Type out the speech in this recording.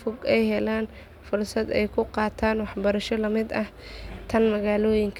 ee helen fursaada ee ku qatan,